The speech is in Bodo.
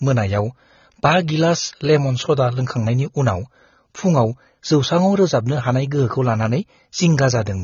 मोनायाव 5 गिलास लेमन स'डा लोंखांनायनि उनाव फुंआव जौसाङाव रोजाबनो हानाय गोहोखौ लानानै जिंगा जादोंमोन।